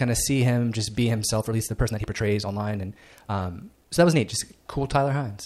kind of see him just be himself, or at least the person that he portrays online, and um, so that was neat. Just cool, Tyler Hynes.